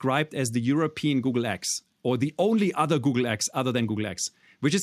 described as the European Google X or the only other Google X other than Google X, which is